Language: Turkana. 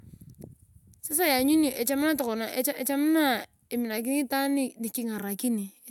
Sasa lanyuni iyong itaan ngini echamakina tokona. Iminakin haan nikingarakini.